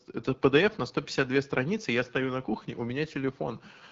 это PDF на 152 страницы, я стою на кухне, у меня телефон.